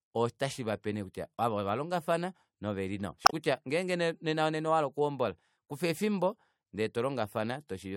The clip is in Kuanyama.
otashivape nee kutya ava ovalongafana noveli nawa shoo osho nee kutya ngenge nee nena owahala oku hombola kufa efimbo ndee tolongafana